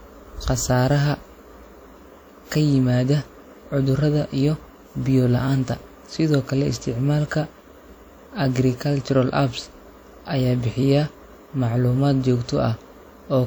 khasaaraha ka yimaada cudurrada iyo biyo la’aanta. Sidoo kale, isticmaalka agricultural apps ayaa bixiyaa macluumaad joogto ah oo